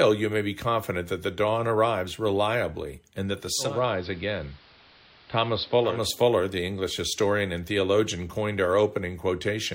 you may be confident that the dawn arrives reliably and that the sun will rise again. Thomas Fuller, the English historian and theologian, coined our opening quotation,